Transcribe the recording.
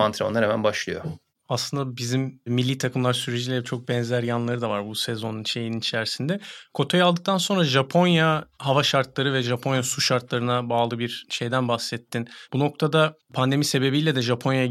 antrenmanlar hemen başlıyor aslında bizim milli takımlar süreciyle çok benzer yanları da var bu sezonun şeyin içerisinde. Koto'yu aldıktan sonra Japonya hava şartları ve Japonya su şartlarına bağlı bir şeyden bahsettin. Bu noktada pandemi sebebiyle de Japonya'ya